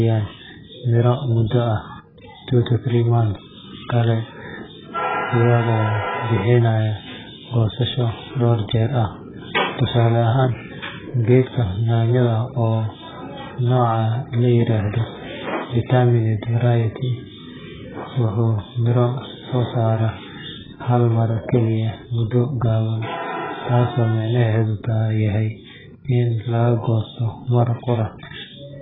dhaliyaan miro muddo ah two to three months kale iyagoo bixiya goosasho dhowr jeer ah. Tusaale ahaan, geedka yaanyada ee nooca la yiraahdo determinate variety wuxuu miro soo saaraa hal mar kaliya muddo gaaban, taasoo micnaheedu yahay in laga goosto mar qura